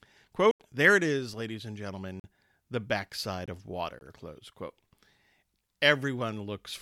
quote, there it is, ladies and gentlemen, the backside of water, close quote. Everyone looks